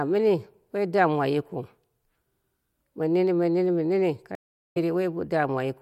nini woi damuwa yikɨn mɨn nini mɨn nini mɨn nini koro diri woi damusha yikɨu,